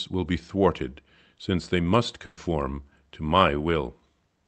will be thwarted, since they must conform to my will.